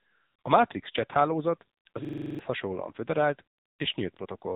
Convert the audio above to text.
A Matrix chat hálózat az hasonlóan föderált, és nyílt protokoll.